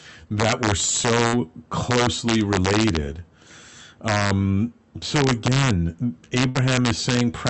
that were so closely related. Um so again, Abraham is saying